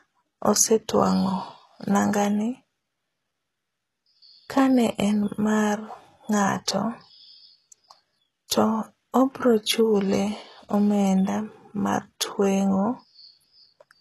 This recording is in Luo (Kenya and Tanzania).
osetwangó nanga ni, ka ne en mar ngáto, to obiro chule omenda mar twengó,